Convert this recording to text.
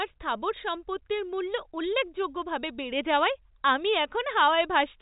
স্থাবর সম্পত্তির মূল্য উল্লেখযোগ্যভাবে বেড়ে যাওয়ায় আমি এখন হাওয়ায় ভাসছি।